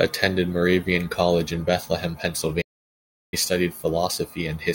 attended Moravian College in Bethlehem, Pennsylvania, studied philosophy and